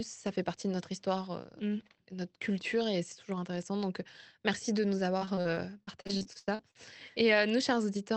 Ça fait partie de notre histoire, euh, mm. notre culture, et c'est toujours intéressant. Donc, euh, merci de nous avoir euh, partagé tout ça. Et nous, chers auditeurs,